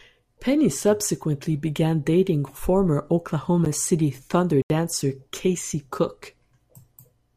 Penny subsequently began dating former Oklahoma City Thunder dancer Kaci Cook.